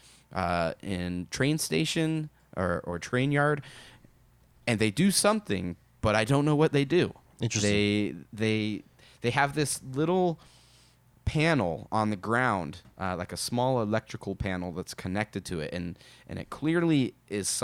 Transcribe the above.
uh, in train station, or, or train yard, and they do something, but I don't know what they do. Interesting. They they they have this little panel on the ground, uh, like a small electrical panel that's connected to it, and and it clearly is